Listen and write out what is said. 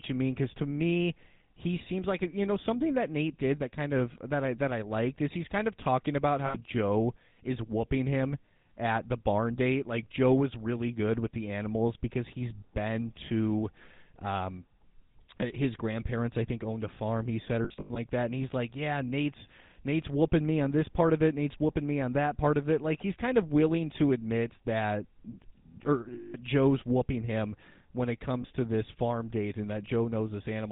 you mean cuz to me he seems like you know something that Nayte did that kind of that I that I liked is he's kind of talking about how Joe is whooping him at the barn date. Like Joe was really good with the animals because he's been to um, uh, his grandparents I think owned a farm he said or something like that and he's like, "Yeah, Nayte's Nayte's whooping me on this part of it, Nayte's whooping me on that part of it." Like he's kind of willing to admit that or that Joe's whooping him when it comes to this farm date and that Joe knows this animal